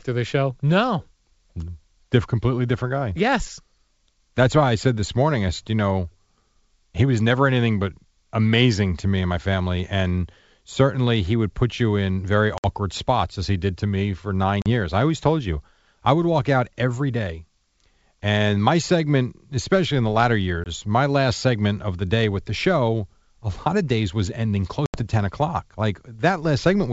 the show. No. Diff- completely different guy. Yes. That's why I said this morning, I said, you know, he was never anything but amazing to me and my family. And certainly he would put you in very awkward spots, as he did to me for nine years. I always told you, I would walk out every day. And my segment, especially in the latter years, my last segment of the day with the show, a lot of days was ending close 10 o'clock. Like that last segment